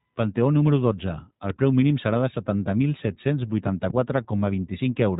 Panteó número dotze: el preu mínim serà de setanta mil set-cents vuitanta-quatre coma vint-i-cinc